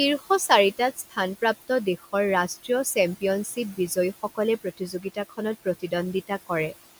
শীৰ্ষ চাৰিটাত স্থানপ্ৰাপ্ত দেশৰ ৰাষ্ট্ৰীয় চেম্পিয়নশ্বিপ বিজয়ীসকলে প্ৰতিযোগিতাখনত প্ৰতিদ্বন্দ্বিতা কৰে।